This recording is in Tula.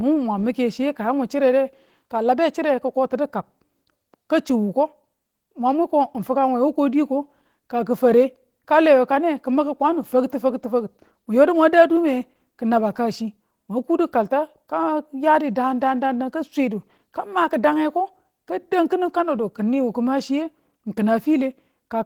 mun wu mwag mike chiye ka yamu chire de, ka labe chire kiko tinu kab ka chiu wuko mwan yibu ko ka chiu wuko, mwan muko ng fikang we wuko diko ka kifare ng kalewe kane ki mi̱ki̱ kwanu faktu faktu faktu, mu yo du mwang dadume ki naba ka chi mwan kudo kalta ka yadu daan daan daan ka swedu ka ma kidange ko ka dang kinu kanodu ki̱n niwu ki ma chiye ng kin a file ka